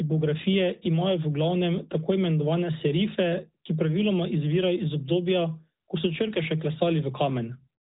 tipografije imajo v glavnem tako imenovane serife, ki praviloma izvirajo iz obdobja, ko so črke še klesali v kamen.